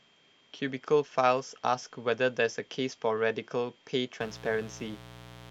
cubicle files asks whether there's A case for radical pay transparency